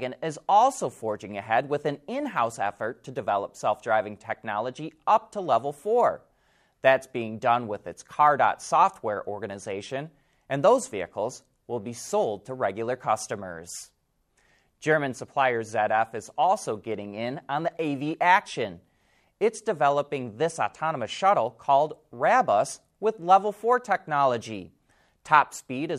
is also forging ahead with an in house effort to develop self driving technology up to level 4. That's being done with its CarDot software organization, and those vehicles will be sold to regular customers. German supplier ZF is also getting in on the AV action. It's developing this autonomous shuttle called Rabus with level 4 technology. Top speed is